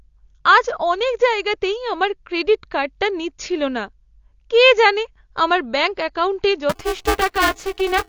আজ অনেক জায়গাতেই আমার ক্রেডিট কার্ডটা নিচ্ছিল না। কে জানে আমার ব্যাঙ্ক অ্যাকাউন্টে যথেষ্ট টাকা আছে কিনা।